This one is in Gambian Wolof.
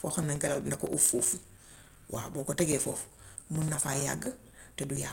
foo xam ne ngelaw dina ko uf foofu. Waaw boo ko tegee foofu, mun na faa yàgg, te du yàqu,